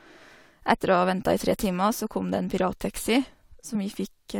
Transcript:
Etter å ha venta i tre timer så kom det en pirattaxi som vi fikk